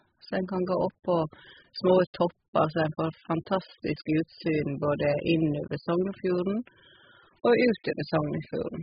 Så en kan gå opp på små topper så en får fantastisk utsyn både innover Sognefjorden og utover Sognefjorden.